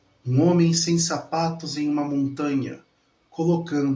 Um homem sem sapatos em uma montanha, colocando